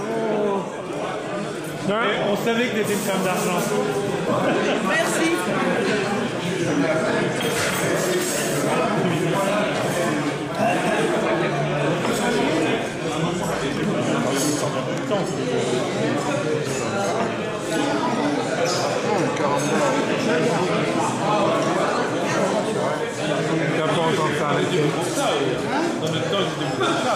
hein On savait que t'étais une femme d'argent. Merci.